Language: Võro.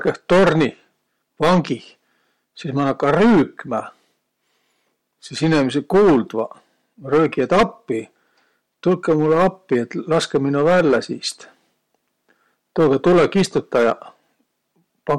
tornih vangih, sis ma nakka rüükmä. Sis inemiseq kuuldvaq. Ma röögi, et "Appi! Tulkõq mullõ appi! Laskõq minno vällä siist! Toogõq tulõkistutajaq!